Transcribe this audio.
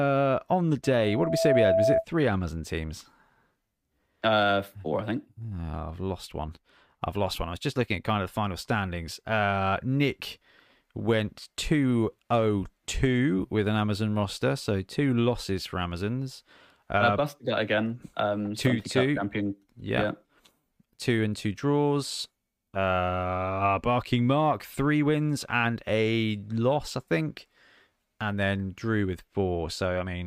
Uh, on the day, what did we say we had? Was it three Amazon teams? Uh, four, I think. Oh, I've lost one. I've lost one. I was just looking at kind of the final standings. Uh, Nick went 202 with an Amazon roster, so two losses for Amazons. Uh, uh, Buster again. Um, 2 2. Champion. Yeah. yeah two and two draws. Uh, Barking Mark, three wins and a loss, I think. And then Drew with four. So, I mean,